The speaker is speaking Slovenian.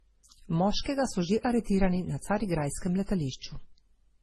Moškega so že aretirali na carigrajskem letališču.